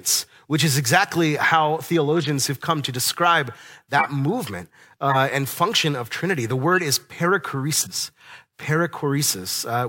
which is exactly how theologians have come to describe that movement uh, and function of Trinity. The word is perichoresis perichoresis, uh,